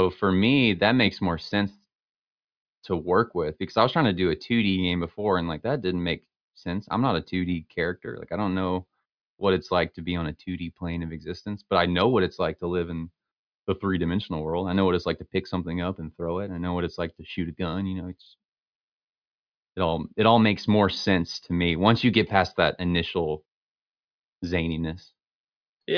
for me that makes more sense to work with because i was trying to do a 2d game before and like that didn't make sense i'm not a 2d character like i don't know what it's like to be on a 2d plane of existence but i know what it's like to live in the three dimensional world i know what it's like to pick something up and throw it i know what it's like to shoot a gun you know it's it all it all makes more sense to me once you get past that initial zaniness. Yeah,